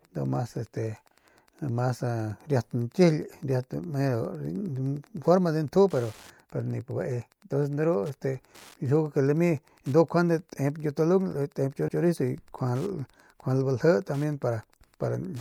ndu este mas mas mas riat ñkijily riat lame forma de nju pero nip bae ntuns de ru este ljiu ke lami ndu kjuande tep ñkiutalung tep chorizo y kjuap balji tambien para para njiaung